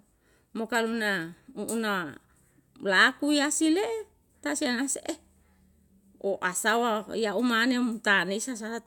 mo kalo na uuna laku yasile tasiasi eh oh asawa iya uma anem tanisa sa